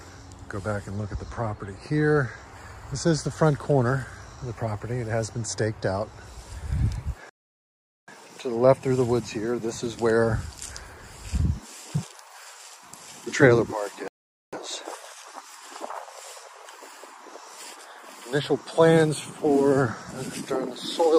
Go back and look at the property here. This is the front corner of the property. It has been staked out. To the left through the woods here, this is where the trailer park is. initial plans for during the soil